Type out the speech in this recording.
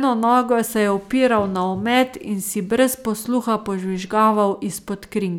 eno nogo se je opiral na omet in si brez posluha požvižgaval izpod krinke.